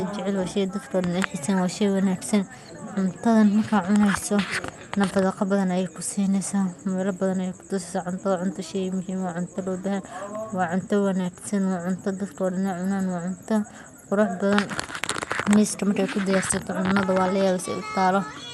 kariyo hilib digaagga ama beeyda.